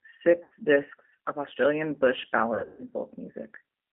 six discs of Australian Bush ballads and folk music.